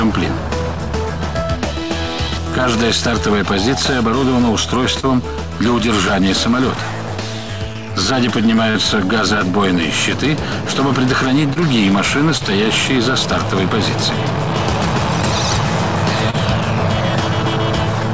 трамплин. Каждая стартовая позиция оборудована устройством для удержания самолета – Сзади поднимаются газоотбойные щиты, чтобы предохранить другие машины, стоящие за стартовой позицией.